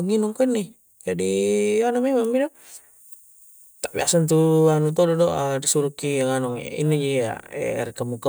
nginung ko inni jadi anu memnag mi do takbaisa intu anu todo-do a di suruh ki anganu ini ji erekammu-kamu